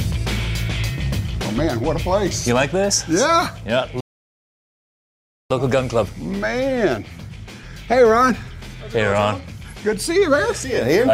man, what a place. You like this? Yeah. Yeah, local gun club. Man. Hey, Ron. Hey, Ron. Good to see you, man. Good to see you here.